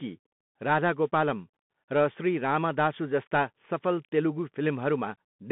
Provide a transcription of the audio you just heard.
राधा गोपालम र श्री रामदासु जस्ता सफल तेलुगु फिल्महरूमा